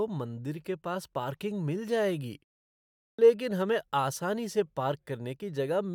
मंदिर के पास पार्किंग मिल जाएगी, लेकिन हमें आसानी से पार्क करने की जगह